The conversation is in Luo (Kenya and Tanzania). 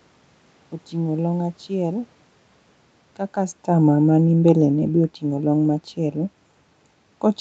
oting'o long' achiel, ka customer mani mbele ne be oting'o long' machielo.